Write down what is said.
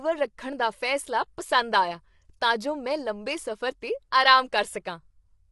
ਰੱਖਣ ਦਾ ਫੈਸਲਾ ਪਸੰਦ ਆਇਆ ਤਾਂ ਜੋ ਮੈਂ ਲੰਬੇ ਸਫ਼ਰ 'ਤੇ ਆਰਾਮ ਕਰ ਸਕਾਂ।